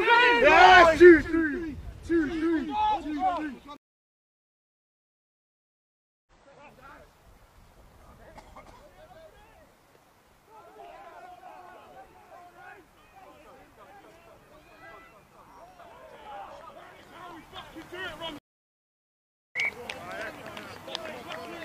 two, three, set, hold. Yes,